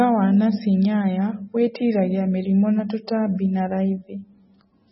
wa nacinyaya wĩtĩragia mĩrimũ na tũtambi na raithĩ